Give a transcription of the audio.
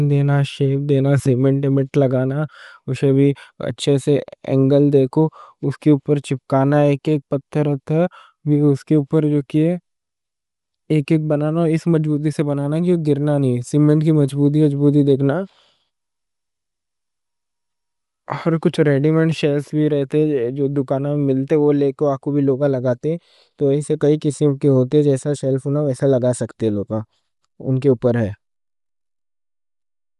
دینا، شیپ دینا، سیمنٹ لگانا۔ اسے بھی اچھے سے اینگل دیکھ کے اُس کے اوپر چپکانا، ایک ایک پتھرہ اُس کے اوپر ایک ایک بنانا۔ اس مضبوطی سے بنانا، یہ گرنا نہیں، سیمنٹ کی مضبوطی دیکھنا۔ اور کچھ ریڈی میڈ شیلفز بھی رہتے، جو دکانوں ملتے، وہ لے کو آپ بھی لوگا لگاتے۔ تو ایسے کرنا، جیسا شیلف ہونا ویسا لگا سکتے، لوگا ان کے اوپر ہے۔